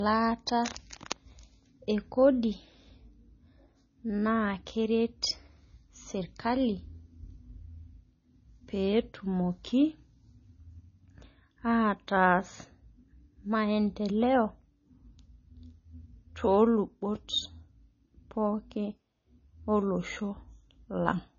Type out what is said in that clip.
elataa ee kodi naa keret serikali peetumoki ataas  maendeleo too lubot pookin olosho lang'.